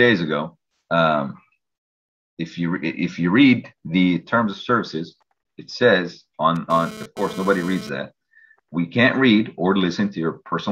days ago, um, if you re- if you read the terms of services, it says on on of course nobody reads that. We can't read or listen to your personal